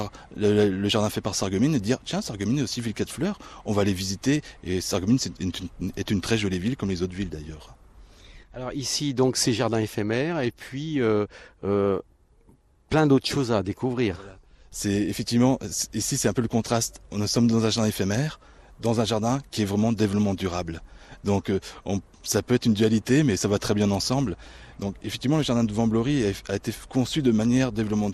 le, jardin fait par Sargumine et dire, tiens, sargumine est aussi ville quatre fleurs, on va les visiter, et Sargumine est une, très jolie ville, comme les autres villes d'ailleurs. Alors ici, donc, ces jardins éphémères, et puis euh, euh, plein d'autres choses à découvrir. C'est effectivement ici, c'est un peu le contraste. Nous sommes dans un jardin éphémère, dans un jardin qui est vraiment développement durable. Donc euh, on, ça peut être une dualité, mais ça va très bien ensemble. Donc effectivement, le jardin de Vemblory a, été conçu de manière développement